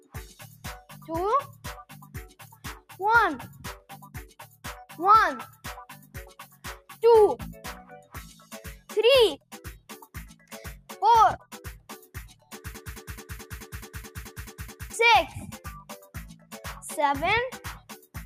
two, one, one, two, three, four, six, seven,